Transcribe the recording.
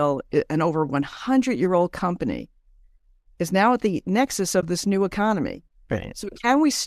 an over 100 year old company, is now at the nexus of this new economy. Right. So, can we